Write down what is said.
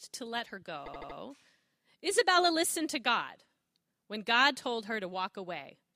to let her go, Isabella listened to God when God told her to walk away